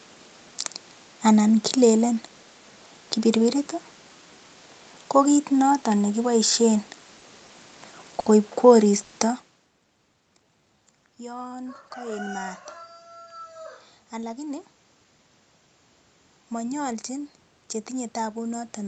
anan kilelen pirpirit ko kiit noton ne kiboisien koib koristo yon koet maat. Lakini monyolchin che tinye tabut noton nebo